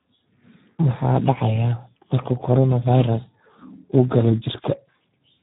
Maxaa dhacaya marka coronavirus uu galo jirka?